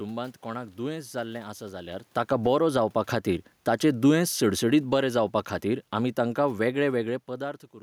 कुटुंबांत कोणाक दुयेंस जाल्लें आसा जाल्यार ताका बरो जावपा खातीर, ताचें दुयेंस सडसडीत बरें जावपा खातीर आमी तांकां वेगळेवेगळे पदार्थ करून